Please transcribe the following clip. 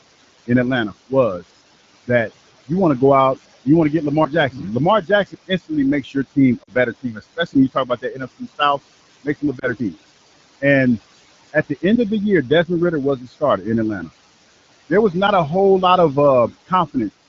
in Atlanta was that you want to go out and you want to get Lamar Jackson. Mm-hmm. Lamar Jackson instantly makes your team a better team, especially when you talk about that NFC South, makes them a better team. And at the end of the year, Desmond Ridder was the starter in Atlanta. There was not a whole lot of uh, confidence